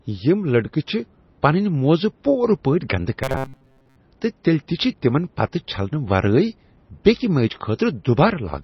یم لڑکہٕ چھ پنٕنۍ موزٕ پورٕ پٲٹھۍ گندٕ کران تہٕ تیلِہ تِہ چھ تِمن پتہٕ چھلنہٕ ورٲے بیکِہ میچہ خٲطرٕ دوبارٕ